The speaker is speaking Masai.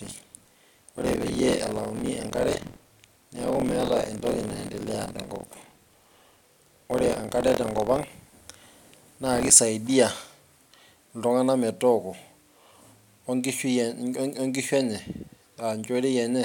ore pee elauni enakre neeku meeta entoki naendelea tenkop. ore enkare tenkop ang naa kisaidia, iltungana metooko, onkishu enye, aa nchoroi enye,